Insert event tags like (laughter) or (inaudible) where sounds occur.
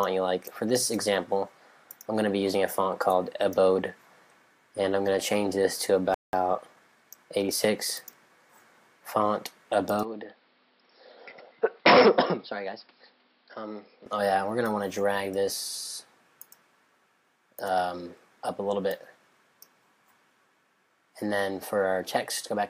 you like. For this example I'm going to be using a font called Abode and I'm going to change this to about 86 font abode (coughs) sorry guys um, oh yeah we're gonna want to drag this um, up a little bit and then for our text go back